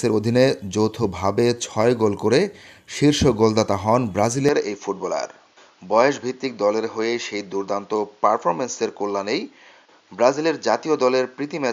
অধীনে যৌথভাবে ছয় গোল করে শীর্ষ গোলদাতা হন ব্রাজিলের এই ফুটবলার বয়সভিত্তিক দলের হয়ে সেই দুর্দান্ত পারফরমেন্সের কল্যাণেই ব্রাজিলের জাতীয় দলের প্রীতি